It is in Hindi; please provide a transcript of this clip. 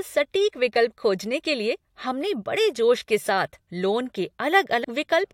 सटीक विकल्प खोजने के लिए हमने बड़े जोश के साथ लोन के अलग अलग विकल्प